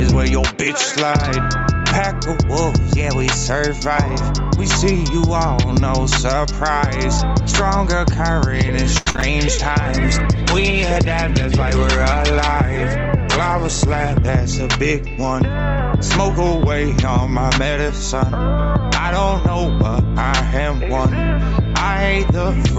survive. We see you all, no surprise. Stronger current in strange times. We adapt, that's why we're alive. Lava slap, that's a big one. Smoke away on my medicine. I don't know, but I am one. I hate the